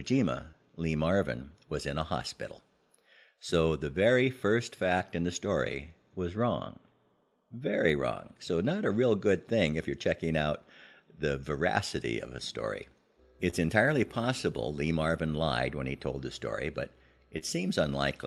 Jima, Lee Marvin was in a hospital. So the very first fact in the story was wrong. Very wrong. So, not a real good thing if you're checking out the veracity of a story. It's entirely possible Lee Marvin lied when he told the story, but it seems unlikely.